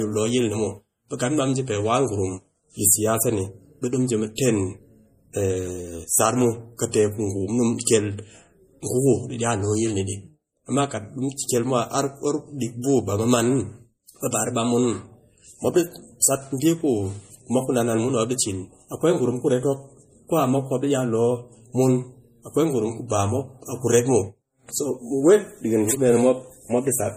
lo yil muw, kat mu ba mu ji pe wakar gurum yi siyasa dee di mu ji mu teng sar kɨpe ku gurum mop ni kel, ngun ku ɗi iya lo yil ni ɗiamma kat mu kel mu or ku dik buu ba mu man muw, ɓe ba ɗi bam mun muw, mop ɗi sat bii ku mop ku nan nan mun ni mop ɗi cin. Akwai gurum ku ret mop ku a mop di iya lo mun, akwai gurum ku ba mop a kuret muw weet dikin gurum dee ni mop ɗi sat,